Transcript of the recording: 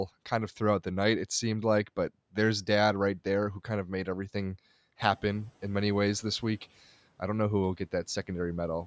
kind of throughout the night, it seemed like, but there's dad right there who kind of made everything happen in many ways this week. I don't know who will get that secondary medal,